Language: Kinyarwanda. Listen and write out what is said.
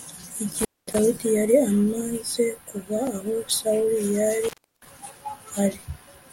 dawidi yari amaze kuva aho sawuli yari ari